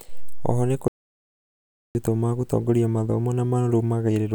oho nĩ kũri matuĩtwo ma gũtongoria mathomo na marũmagĩrĩrwo